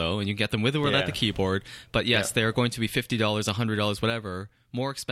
though, and you can get them with or without yeah. the keyboard. But yes, yeah. they are going to be $50, $100, whatever, more